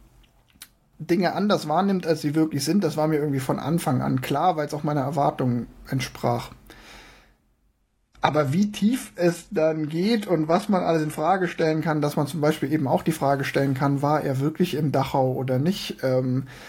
Dinge anders wahrnimmt, als sie wirklich sind, das war mir irgendwie von Anfang an klar, weil es auch meiner Erwartung entsprach. Aber wie tief es dann geht und was man alles in Frage stellen kann, dass man zum Beispiel eben auch die Frage stellen kann, war er wirklich im Dachau oder nicht? Ähm,